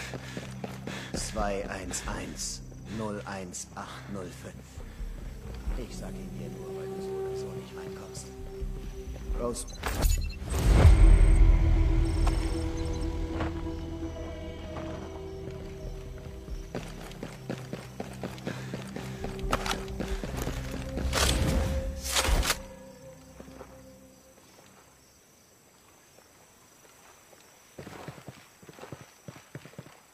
311 01805. Ich sage ihn dir nur, weil du so oder so nicht reinkommst. Rose.